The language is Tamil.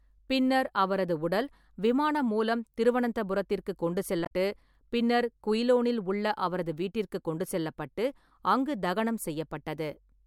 பின்னர் அவரது உடல் விமானம் மூலம் திருவனந்தபுரத்திற்கு கொண்டு செல்லப்பட்டு, பின்னர் குயிலோனில் உள்ள அவரது வீட்டிற்கு கொண்டு செல்லப்பட்டு, அங்கு தகனம் செய்யப்பட்டது.